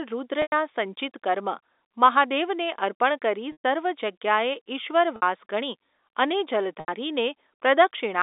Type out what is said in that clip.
રૂદ્રના સંચિત કર્મ, મહાદેવને અર્પણ કરી સર્વ જગ્યાએ ઈશ્વર વાસ ગણી, અને જલધારી ને પ્રદક્ષિણા